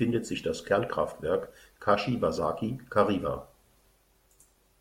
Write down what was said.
befindet sich das Kernkraftwerk Kashiwazaki-Kariwa.